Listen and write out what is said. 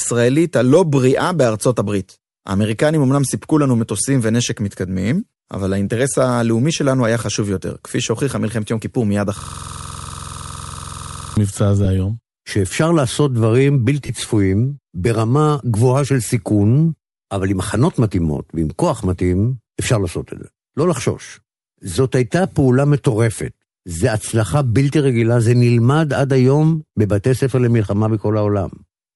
הישראלית הלא בריאה בארצות הברית. האמריקנים אמנם סיפקו לנו מטוסים ונשק מתקדמים, אבל האינטרס הלאומי שלנו היה חשוב יותר, כפי שהוכיחה מלחמת יום כיפור מיד אחר מהמבצע הזה היום? שאפשר לעשות דברים בלתי צפויים, ברמה גבוהה של סיכון, אבל עם הכנות מתאימות ועם כוח מתאים, אפשר לעשות את זה. לא לחשוש. זאת הייתה פעולה מטורפת. זה הצלחה בלתי רגילה, זה נלמד עד היום בבתי ספר למלחמה בכל העולם.